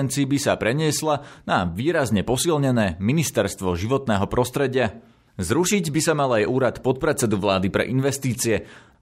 by sa preniesla na výrazne posilnené ministerstvo životného prostredia. Zrušiť by sa mal aj úrad podpredsedu vlády pre investície,